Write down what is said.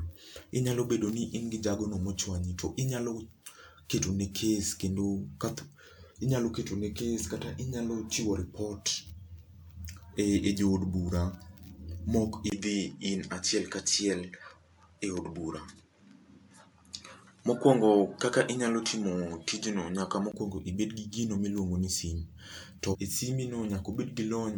Inyalo bedo ni in gi jagono mochuanyi, to inyalo ketone case kendo inyalo ketone case kata inyalo chiwo report e e jood bura mok idhi in achiel kachiel e od bura mokwongo kaka inyalo timo tijno nyaka mokwongo ibed gi gino miluongo ni sim. To e simbi no nyaka obed gi lony